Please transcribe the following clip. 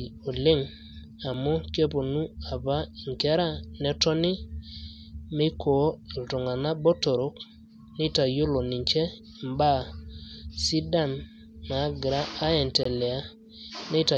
oleng' amu keponu apa inkera netoni, meikoo iltung'anak botorok, nitayiolo ninche imbaa sidan nagira aiendelea.